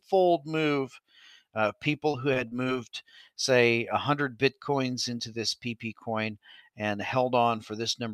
tenfold move uh, people who had moved, say, 100 bitcoins into this PPCoin and held on for this number